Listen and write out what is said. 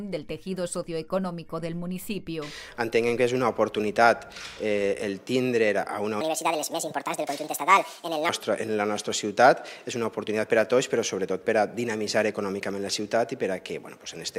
del tejido socioeconómico del municipio. Entenguem que és una oportunitat eh, el tindre a una universitat de les més importants del conjunt estatal en, el nostre, en la nostra ciutat, és una oportunitat per a tots, però sobretot per a dinamitzar econòmicament la ciutat i per a que, bueno, pues en aquest